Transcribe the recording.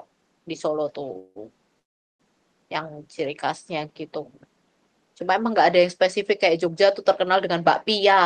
di Solo tuh. yang ciri khasnya gitu. Cuma emang nggak ada yang spesifik kayak Jogja tuh terkenal dengan bakpia,